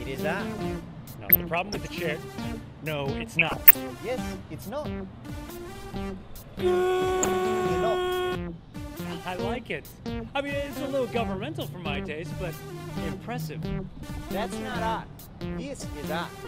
is that. No, the problem with the chair. No, it's not. Yes, it's not. I like it. I mean, it's a little governmental for my taste, but impressive. That's not art. This is art.